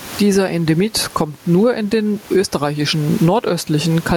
Dieser Endemit kommt nur in den österreichischen nordöstlichen